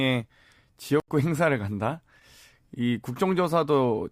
중에 지역구 행사를 간다? 이 국정조사도